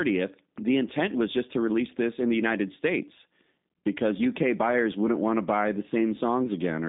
30th, the intent was just to release this in the United States because UK buyers wouldn't want to buy the same songs again or